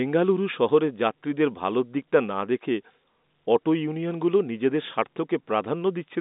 বেঙ্গালুরু শহরের যাত্রীদের ভালোর দিকটা না দেখে অটো ইউনিয়নগুলো নিজেদের স্বার্থকে প্রাধান্য দিচ্ছে